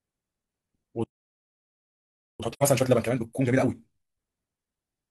وتحط مثلا شوية لبن كمان بتكون جميلة قوي